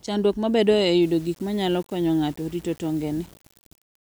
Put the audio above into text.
Chandruok mabedoe en yudo gik manyalo konyo ng'ato rito tongone.